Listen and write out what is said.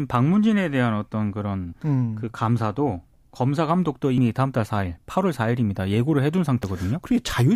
박문진에 대한 어떤 그런 음. 그 감사도 검사 감독도 이미 다음 달 4일, 8월 4일입니다. 예고를 해둔 상태거든요. 그리고